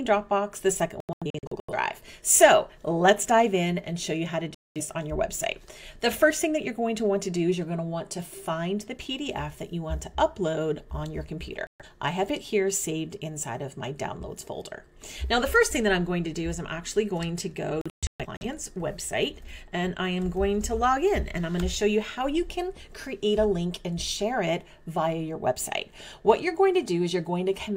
Dropbox, the second one being Google Drive. So let's dive in and show you how to do this on your website. The first thing that you're going to want to do is you're going to want to find the PDF that you want to upload on your computer. I have it here saved inside of my downloads folder. Now, the first thing that I'm going to do is I'm actually going to go to my client's website and I am going to log in and I'm going to show you how you can create a link and share it via your website. What you're going to do is you're going to come